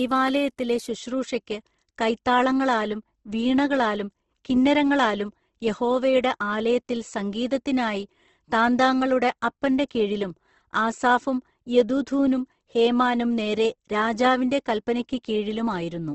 ദൈവാലയത്തിലെ ശുശ്രൂഷെക്കു കൈത്താളങ്ങളാലും വീണകളാലും കിന്നരങ്ങളാലും യഹോവയുടെ ആലയത്തിൽ സംഗീതത്തിന്നായി താന്താങ്ങളുടെ അപ്പന്റെ കീഴിലും ആസാഫും യെദൂഥൂനും ഹേമാനും നേരെ രാജാവിന്റെ കല്പനെക്കു കീഴിലും ആയിരുന്നു.